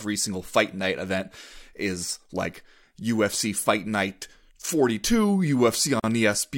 every single fight night event is like UFC Fight Night 42, UFC on ESPN